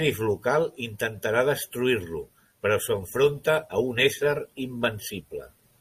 xèrif local intentarà destruir-lo, però s'enfronta a un ésser invencible.